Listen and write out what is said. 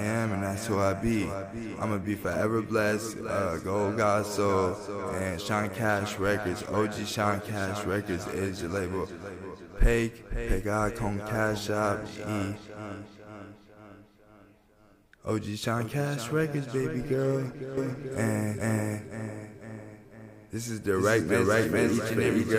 am, and that's who I be. I'm going to be forever blessed. Blast, uh, Gold God Soul, and Sean Cash Records. OG Sean Cash Records is your label. Pake, Pegod Cash Shop, E. OG Sean Cash Records, baby girl. And. This is the right message for each and every girl